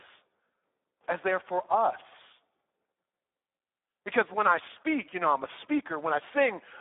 as they're for us. Because when I speak, you know, I'm a speaker. When I sing,